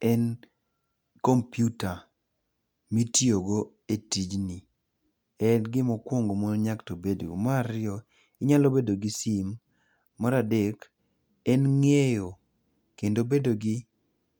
en kompyuta mitiyogo e tijni. En gimokwongo mwa nyaka to wabedgo. Mar ariyo, inyalo bedo gi simu. Mar adek, en ng'eyo kendo bedo gi